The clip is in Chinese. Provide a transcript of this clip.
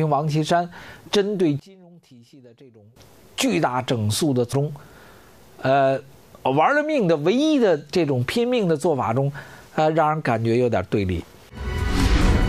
平、王岐山，针对金融体系的这种巨大整肃的做中，呃。玩了命的唯一的这种拼命的做法中，啊，让人感觉有点对立。